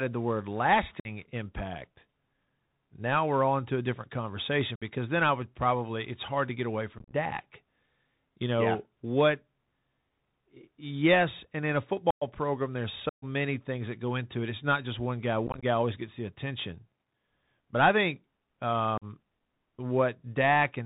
the word lasting impact, now we're on to a different conversation because then I would probably, it's hard to get away from Dak. You know, yeah. what Yes, and in a football program, there's so many things that go into it. It's not just one guy. One guy always gets the attention. But I think um, what Dak and